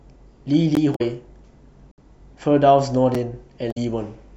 Lee Li Hui Firdaus Nordin and Lee Wen